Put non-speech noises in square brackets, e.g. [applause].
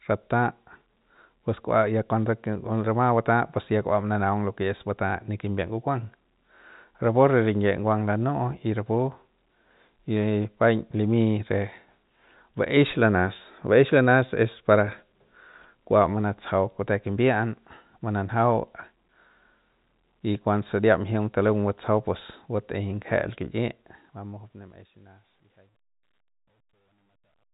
rataa pues kua ya kuande rama bata'a pues ya kua mananaung lo ke es bataa ne kimbie ngukuang rapu re rinyie nguang lanu'u y rapu y paiñ limy re baex lanas baex lanas es para [noise] kua manatsajau kute kimbia'an mananjau y kuanse saria mjiung talung batsajau pues bat'ey nge'el kil'i mamujup ne maex nanas lijiañ bupu ne bupu ne matsa'ap